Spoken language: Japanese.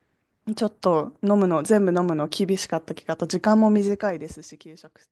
ちょっと飲むの、全部飲むの厳しかった気が、あと時間も短いですし、給食っ